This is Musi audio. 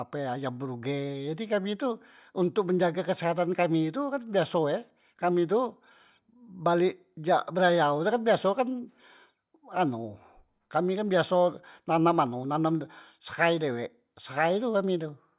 ape ayam bruge, jadi kami tu untok menjaga kesehatan kami tu kan biasoe kami tu balek jak berayau tu kan biaso kan anu kami kan biaso nanam anu nanam sehai dewek, sehai tu kami tu,